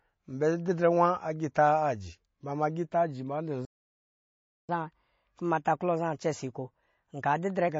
ndidrɛ nwa agita aji ba ma agita aji ma dɔn zaa kɔ nma tā klɔ za ncɛ si ko n didrɛ